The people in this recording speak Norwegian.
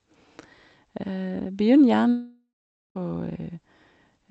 Begynn gjerne på